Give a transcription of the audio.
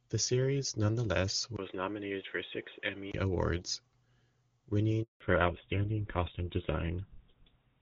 The series nonetheless was nominated for six Emmy Awards, winning for Outstanding Costume Design.